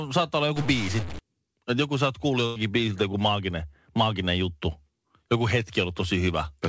on, saattaa olla joku biisi. Et joku sä oot kuullut joltakin biisiltä joku maaginen, maaginen juttu. Joku hetki on ollut tosi hyvä. Jos